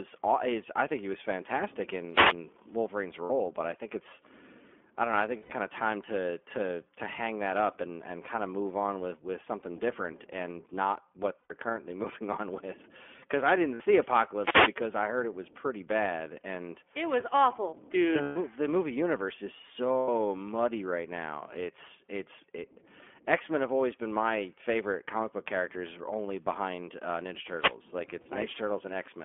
was is I think he was fantastic in in Wolverine's role, but I think it's I don't know, I think kind of time to to to hang that up and and kind of move on with with something different and not what currently moving on with cuz I didn't see Apocalypse because I heard it was pretty bad and It was awful. Dude, the, the movie universe is so muddy right now. It's it's it, X Men have always been my favorite comic book characters, only behind uh, Ninja Turtles. Like it's nice. Ninja Turtles and X Men.